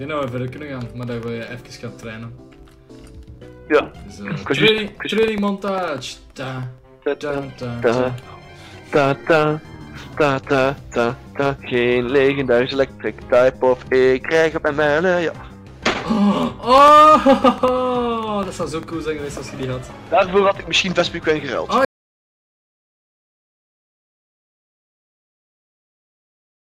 denk dat we verder kunnen gaan, maar dat je even gaan trainen. Ja. Dus, uh, training, training montage. Ta, ta, ta, ta, ta, ta, ta, ta, ta, ta. Geen legendarische electric type of ik krijg op mijn ja. Oh, oh, oh, dat zou zo cool zijn geweest als je die had. Daarvoor had ik misschien Vespu geruild. Oh,